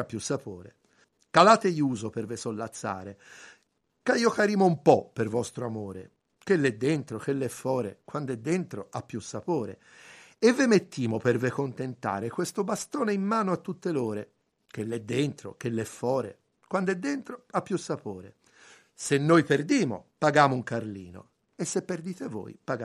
ha più sapore. Calate iuso per ve sollazzare, che io carimo un po' per vostro amore, che l'è dentro, che l'è fuori, quando è dentro ha più sapore. E ve mettimo per ve contentare questo bastone in mano a tutte l'ore, che l'è dentro, che l'è fuori, quando è dentro ha più sapore. Se noi perdimo, pagamo un carlino, e se perdite voi, pagate